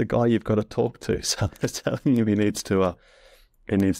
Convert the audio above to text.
the guy you've got to talk to. So I was telling him he needs to, uh, he needs